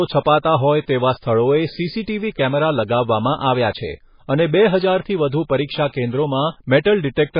છપાતા હોય તેવા સ્થળોએ સીસીટીવી કેમેરા લગાવવામાં આવ્યા છે અને બે હજારથી વધુ પરીક્ષા કેન્દ્રોમાં મેટલ ડિટેક્ટર